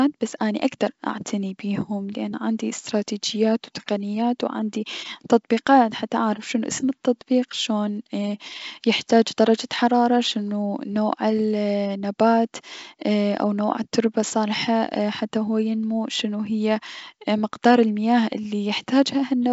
بس اني اكدر اعتني بيهم لأن عندي استراتيجيات و تقنيات و عندي تطبيقات حتى اعرف شنو اسم التطبيق شون يحتاج درجة حرارة شون نوع النبات او نوع التربة الصالحة حتى ينمو شنو هي مقدار المياه الي يحتاجها